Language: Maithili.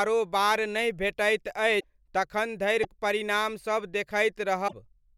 कारोबार नहि भेटैत अछि तखन धरि परिणामसब देखैत रहब।